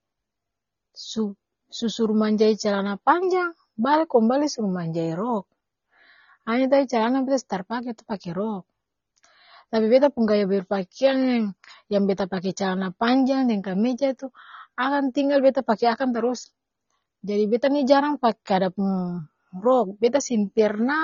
su su-suru manjai calana panjang, bale kombali su manjai rok ahi nya ta calana beta su tar pake, beta pake rok, tapi beta pung gaya ber pakeang yang yang-beta pake calana panjang deng kameja tu, akang tinggal beta pake akang tarus, jadi beta ni jarang pak ada pung rok, beta seng pernaaa